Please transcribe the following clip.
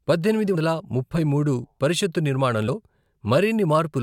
పద్దెనిమిది వందల ముప్పై మూడు పరిషత్తు నిర్మాణంలో మరిన్ని మార్పులు